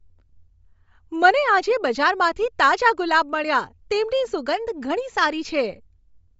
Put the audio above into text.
મને આજે બજારમાંથી તાજા ગુલાબ મળ્યા. તેમની સુગંધ ઘણી સારી છે.